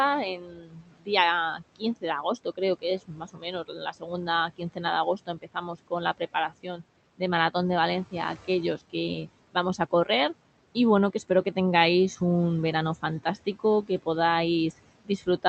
en día 15 de agosto, creo que es más o menos la segunda quincena de agosto empezamos con la preparación de Maratón de Valencia, aquellos que vamos a correr y bueno, que espero que tengáis un verano fantástico, que podáis disfrutar